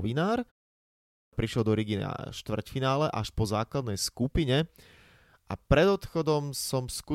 novinár. prišiel do Rigi na štvrťfinále až po základnej skupine a pred odchodom som